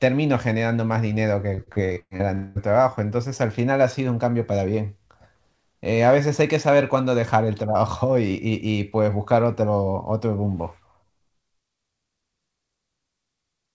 termino generando más dinero que, que- que en el anterior trabajo. Entonces al final ha sido un cambio para bien. Eh, a veces hay que saber cuándo dejar el trabajo y, y- y, pues buscar otro, otro rumbo.